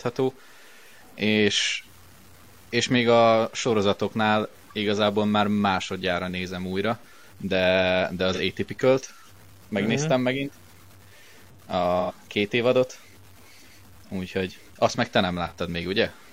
És, és még a sorozatoknál igazából már másodjára nézem újra, de, de az atypical megnéztem uh-huh. megint, a két évadot, úgyhogy azt meg te nem láttad még, ugye?